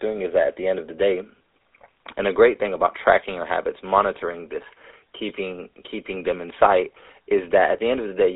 doing is that at the end of the day and a great thing about tracking your habits monitoring this keeping keeping them in sight is that at the end of the day you